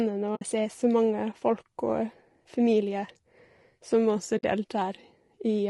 spennende se så mange folk og familier som også deltar i